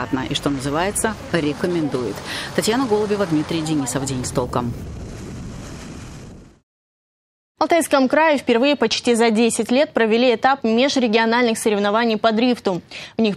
и, что называется, рекомендует. Татьяна Голубева, Дмитрий Денисов. День с толком. В Алтайском крае впервые почти за 10 лет провели этап межрегиональных соревнований по дрифту. В них